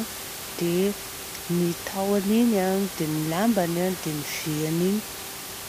dia ny tahoan'igny an, dia ny lambany an, dia ny v an'igny.